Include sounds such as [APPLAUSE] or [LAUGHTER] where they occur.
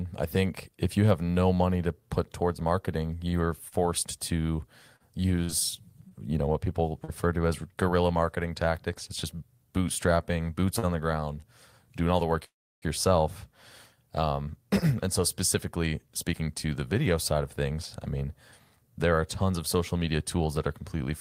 I think if you have no money to put towards marketing, you are forced to use, you know, what people refer to as guerrilla marketing tactics. It's just bootstrapping, boots on the ground, doing all the work yourself. Um, [CLEARS THROAT] and so, specifically speaking to the video side of things, I mean, there are tons of social media tools that are completely